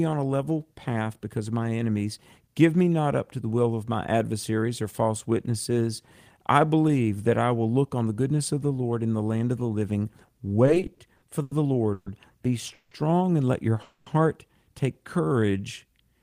on a level path because of my enemies. Give me not up to the will of my adversaries or false witnesses. I believe that I will look on the goodness of the Lord in the land of the living. Wait for the Lord. Be strong and let your heart take courage.